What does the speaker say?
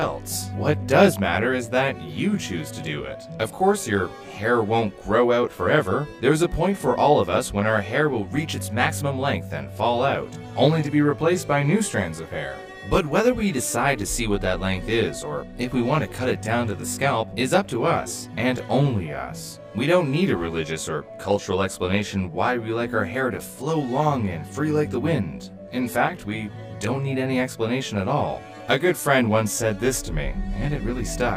else. What does matter is that you choose to do it. Of course, your hair won't grow out forever. There's a point for all of us when our hair will reach its maximum length and fall out, only to be replaced by new strands of hair. But whether we decide to see what that length is, or if we want to cut it down to the scalp, is up to us, and only us. We don't need a religious or cultural explanation why we like our hair to flow long and free like the wind. In fact, we don't need any explanation at all. A good friend once said this to me, and it really stuck.